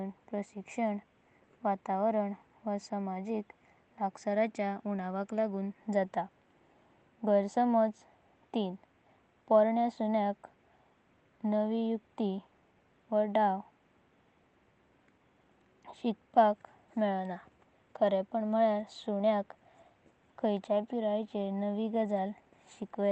प्रशीक्षन, वातावरण व सामाजिक लागाचाराचा उणवाक लागून जात। गरसमजा तीन सुन्यांक पोरणि युक्ति व दावा शिकपाक मेलना। खरेपण म्हळेयर उण्यांक खाण्याच्या पिरयच्या नवी गजल शीकुं